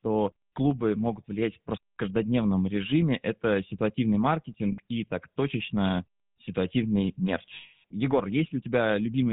что клубы могут влиять просто каждодневном режиме. Это ситуативный маркетинг и так точечно ситуативный мерч. Егор, есть ли у тебя любимая